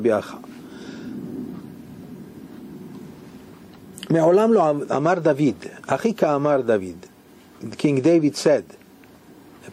Acha, מעולם לא אמר דוד, הכי כאמר דוד. King David said